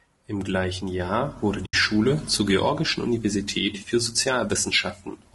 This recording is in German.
Im gleichen Jahr wurde die Schule zur Georgischen Universität für Sozialwissenschaften